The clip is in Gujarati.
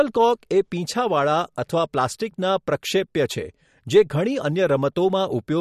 શટલકોક એ પીંછાવાળા અથવા પ્લાસ્ટિકના પ્રક્ષેપ્ય છે જે ઘણી અન્ય રમતોમાં